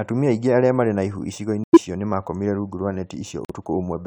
Atumia aingĩ arĩa marĩ na ihu icigo inĩ icio nĩ makomire rungu rwa neti icio ũtukũ ũmwe